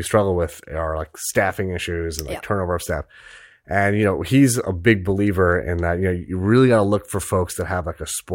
struggle with are like staffing issues and like turnover of staff, and you know, he's a big believer in that. You know, you really got to look for folks that have like a